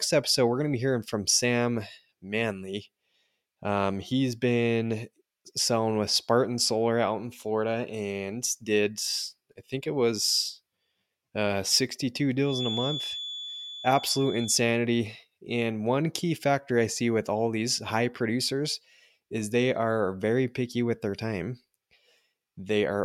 episode, we're going to be hearing from Sam Manley. Um, he's been selling with Spartan Solar out in Florida and did, I think it was uh, 62 deals in a month. Absolute insanity and one key factor I see with all these high producers is they are very picky with their time. They are